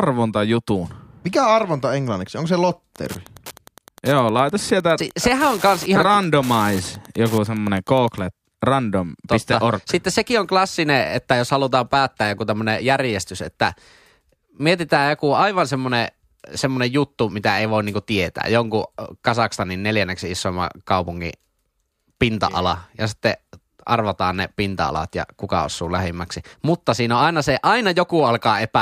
Arvontajutun? Mikä arvonta englanniksi? Onko se lotteri? Joo, laita sieltä. Si- sehän on kans ihan... Randomize, joku semmonen kooklet random.org. Sitten sekin on klassinen, että jos halutaan päättää joku tämmöinen järjestys, että – mietitään joku aivan semmoinen semmoinen juttu, mitä ei voi niinku tietää. Jonkun Kasakstanin neljänneksi isomman kaupungin pinta-ala. Ja sitten arvataan ne pinta-alat ja kuka osuu lähimmäksi. Mutta siinä on aina se, aina joku alkaa